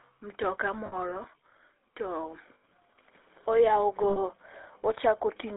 mtoka moro. To oyao go, ochako tingó